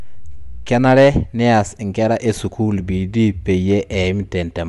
Kenare neas ingera esukuul bidii peyie eeyim te